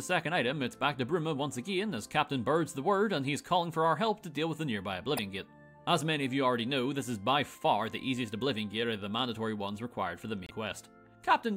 second item, it's back to Bruma once again as Captain Burd's the word and he's calling for our help to deal with the nearby Oblivion Gate. As many of you already know, this is by far the easiest Oblivion gear of the mandatory ones required for the main quest. Captain